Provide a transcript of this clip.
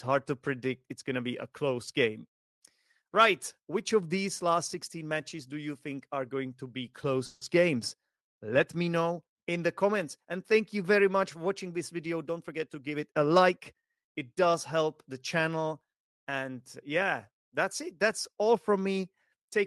hard to predict. It's going to be a close game. Right. Which of these last 16 matches do you think are going to be close games? Let me know in the comments. And thank you very much for watching this video. Don't forget to give it a like. It does help the channel. And yeah, that's it. That's all from me. Take